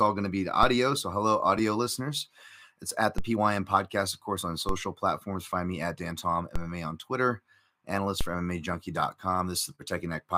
all going to be the audio. So hello, audio listeners. It's at the PYN podcast, of course, on social platforms. Find me at Dan Tom MMA on Twitter analyst for MMAJunkie.com. This is the Protect Ya Neck